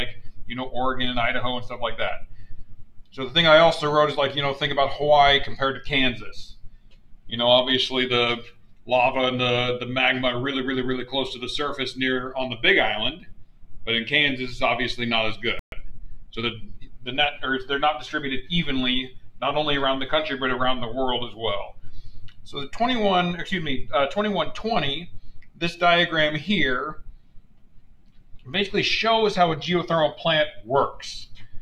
you know, Oregon and Idaho and stuff like that. So the thing I also wrote is like, you know, think about Hawaii compared to Kansas. You know, obviously the lava and the, the magma are really, really, really close to the surface near on the Big Island, but in Kansas it's obviously not as good. So the the net or they're not distributed evenly not only around the country but around the world as well. So the 21, excuse me, uh, 2120, this diagram here basically shows how a geothermal plant works.